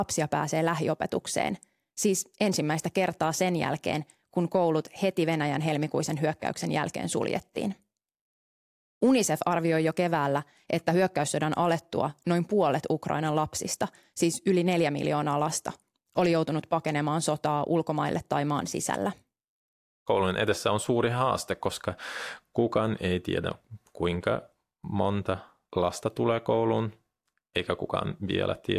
lapsia pääsee lähiopetukseen, siis ensimmäistä kertaa sen jälkeen, kun koulut heti Venäjän helmikuisen hyökkäyksen jälkeen suljettiin. UNICEF arvioi jo keväällä, että hyökkäyssodan alettua noin puolet Ukrainan lapsista, siis yli neljä miljoonaa lasta, oli joutunut pakenemaan sotaa ulkomaille tai maan sisällä. Koulujen edessä on suuri haaste, koska kukaan ei tiedä, kuinka monta lasta tulee kouluun, eikä kukaan vielä